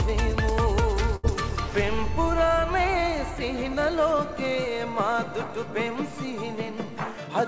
පෙම්පුරානේ සිහින ලෝකේ මාදුටු පෙම් සිහිනෙන්